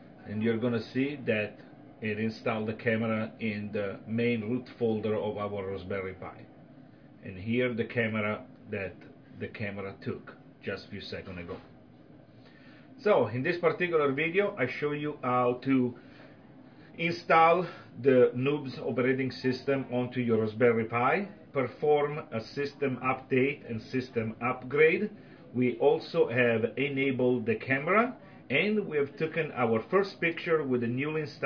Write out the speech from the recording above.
and you're gonna see that it installed the camera in the main root folder of our Raspberry Pi. And here the camera that the camera took just a few seconds ago. So in this particular video I show you how to install the Noobs operating system onto your Raspberry Pi, perform a system update and system upgrade. We also have enabled the camera and we have taken our first picture with the newly